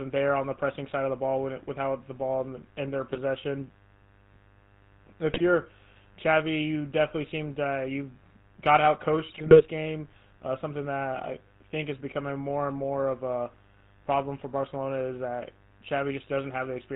there on the pressing side of the ball when it, without the ball in, the, in their possession. If you're Xavi, you definitely seemed uh, you've got out coached in this game. Uh, something that I think is becoming more and more of a problem for Barcelona is that Xavi just doesn't have the experience